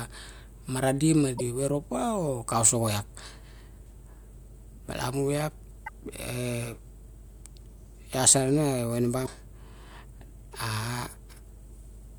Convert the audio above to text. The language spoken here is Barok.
mara di ma veropa a xa osoxo iak, malamu iak e ias sa ren, ione bang a